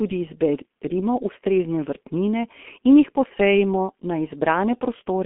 tudi izberimo ustrezne vrtnine in jih posejmo na izbrane prostore